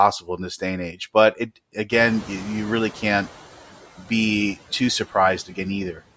possible in this day and age. But it again, you, you really can't be too surprised again either.